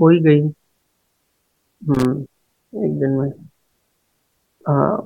हो ही गई हम्म एक दिन में हाँ